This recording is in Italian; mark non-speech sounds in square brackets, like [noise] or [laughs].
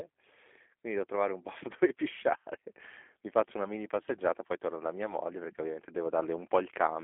quindi devo trovare un posto [laughs] dove pisciare. Mi faccio una mini passeggiata, poi torno da mia moglie perché ovviamente devo darle un po' il cambio,